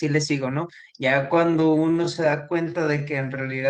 le sigo, ¿no? Ya cuando uno se da cuenta de que en realidad pues